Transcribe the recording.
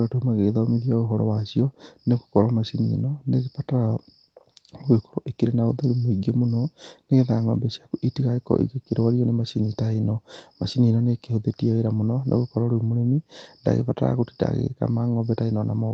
magĩgĩthomithio ũhoro wa cio, nĩ gũkorwo macini ĩno nĩ ĩbataraga gũgĩkorwo ĩkĩrĩ na ũtheru mũingĩ mũno, nĩgetha ng'ombe ciaku itigagĩkorwo ikĩrwario nĩ macini ta ĩno. Macini ĩno nĩ ĩkĩhũthĩtie wĩra mũno nĩ gũkorwo rĩu mũrĩmi ndarĩbataraga gũtinda agĩkama ng'ombe ta ĩno na